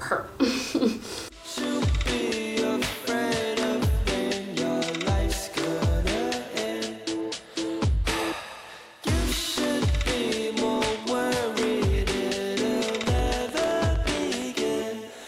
per.